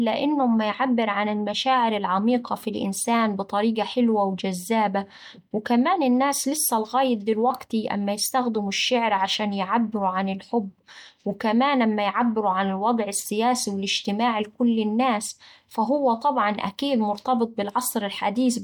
لإنه أما يعبر عن المشاعر العميقة في الإنسان بطريقة حلوة وجذابة كمان، وكمان الناس لسا لغاية دلوقت أما يستخدمو الشعر عشان يعبرو عن الحب وكمان الوضع السياسي والاجتماعي لكل الناس فهو طبعا أكيد مرتبط بالعصر الحديث